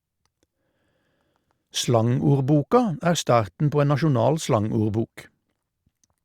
Slangordboka er starten på en nasjonal slangordbok.